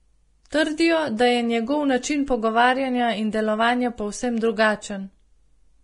Trdijo, da je njegov način pogovarjanja in delovanja povsem drugačen.